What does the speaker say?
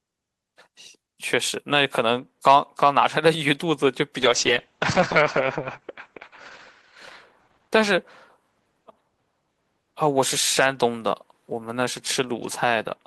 确实，那可能刚刚拿出来的鱼肚子就比较鲜。但是啊、我是山东的，我们那是吃鲁菜的。